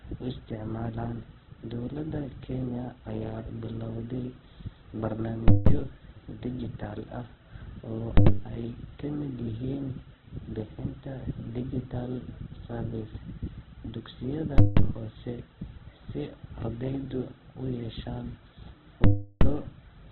u isticmaalaan. Dowladda Kenya ayaa bilawday barnaamijyo dijital ah oo ay ka mid yihiin bixinta digital devices dugsiyada hoose si ardaydu u yeeshaan fursado